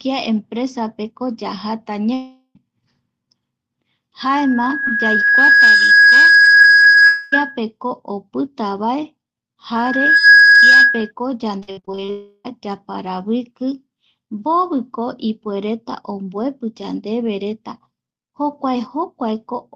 kia empresapeko yajata jaema yaikuataviko kiape ko opitavae, jare kiapeko yandepuereta yaparaviki moviko ipuereta omboepi yandevereta jokua jokuako